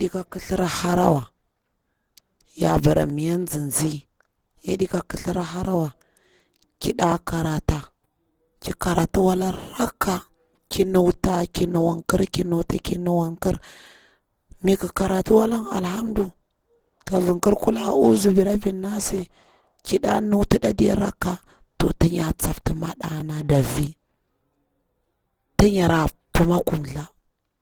ko kithir harawa, ya bara mi ya tsitsi, yaɗi ka kithir hara wa ki dala krata, ki krata wala rakka, ki nuta, ki nuwinkir ki nuta ki nuwirkir, mi ki ka rata wala an alhamdu ka vinkir qulanzu bi rabbi nasi, i nɗa nuti nda diya rakka, to tin ya tsapti madana nati da vi tin yara pu makumtha,